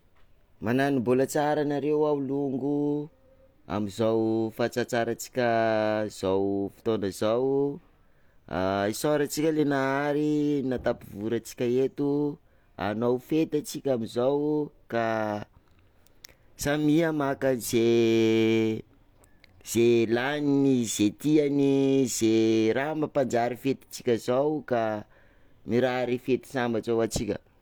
Manano mbola tsara anareo ao longo, amin'izao fatratrarantsika zao fotoana izao, isaorantsika le nahary nahatafivory antsika eto, hanao fety antsika amin'izao ka, samia maka an'izay, izay lany, izay tiany, izay raha mampanjary fetintsika zao, ka mirary fety sambatra ho antsika.